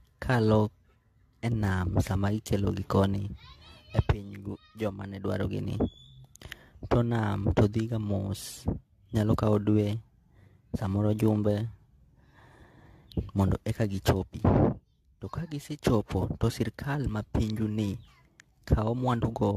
gikaloe nam sama gikelogi koni e pinygo jamane dwarogini to nam to thiga mos, nyalo kau dwe samoro jumbe mondo eka gichopi, kagisechopo to sirikal ma pinjugi kao mwandugo